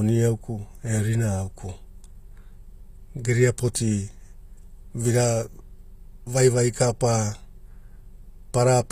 moni auku e rina auku geria poti vira vaivai ka pa para